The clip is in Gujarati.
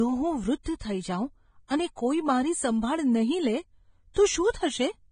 જો હું વૃદ્ધ થઈ જાઉં અને કોઈ મારી સંભાળ નહીં લે તો શું થશે?